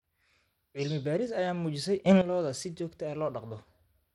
Cilmi baaris ayaa muujisay in lo'da si joogto ah loo dhaqdo.